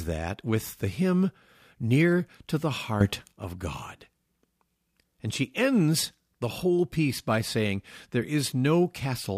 that with the hymn, Near to the Heart of God. And she ends the whole piece by saying, There is no castle